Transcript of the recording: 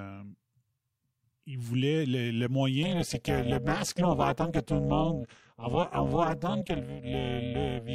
il voulait le, moyen, c'est que le masque, là, on va attendre que tout le monde. On va, on va attendre que le,